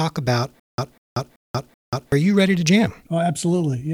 talk about you ready to jam? Oh, absolutely.